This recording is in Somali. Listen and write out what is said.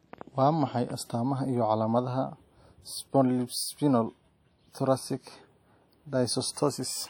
Waa maxay astamaha iyo calaamadaha Spondylospinal thoracic dysostosis?